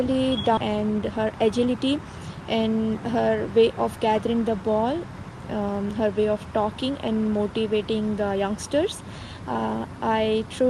down and her agility and her way of gathering the ball um, her way of talking and motivating the youngsters. Uh, I